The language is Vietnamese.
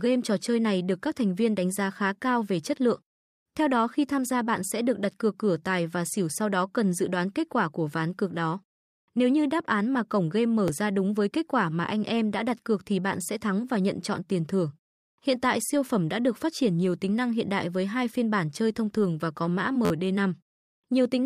game trò chơi này được các thành viên đánh giá khá cao về chất lượng. Theo đó khi tham gia bạn sẽ được đặt cược cửa tài và xỉu sau đó cần dự đoán kết quả của ván cược đó. Nếu như đáp án mà cổng game mở ra đúng với kết quả mà anh em đã đặt cược thì bạn sẽ thắng và nhận chọn tiền thưởng. Hiện tại siêu phẩm đã được phát triển nhiều tính năng hiện đại với hai phiên bản chơi thông thường và có mã MD5. Nhiều tính